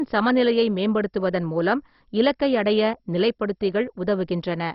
சமநிலையை மேம்படுத்துவதன் மூலம் இலக்கை அடைய நிலைப்படுத்திகள் உதவுகின்றன.